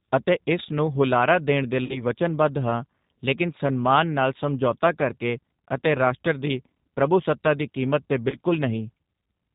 ਅਤੇ ਇਸ ਨੂੰ ਹੁਲਾਰਾ ਦੇਣ ਦੇ ਲਈ ਵਚਨਬੱਧ ਹਾਂ, ਲੇਕਿਨ ਸਨਮਾਨ ਨਾਲ ਸਮਝੌਤਾ ਕਰਕੇ ਅਤੇ ਰਾਸ਼ਟਰ ਦੀ ਪ੍ਰਭੂਸੱਤਾ ਦੀ ਕੀਮਤ ਤੇ ਬਿਲਕੁਲ ਨਹੀਂ।